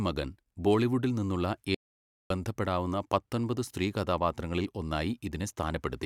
Magan, ബോളിവുഡിൽ നിന്നുള്ള ബന്ധപ്പെടാവുന്ന പത്തൊൻപത് സ്ത്രീകഥാപാത്രങ്ങളിൽ ഒന്നായി ഇതിനെ സ്ഥാനപ്പെടുത്തി.